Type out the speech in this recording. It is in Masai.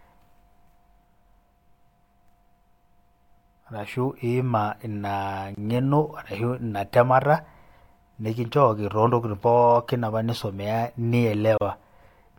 ashu iima ina temata nikinchooki toontokitin pookin apa nisomeah nielewa,